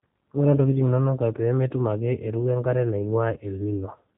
ngura ntokitin inonopeyie metum ake eruko enkare naingua El nino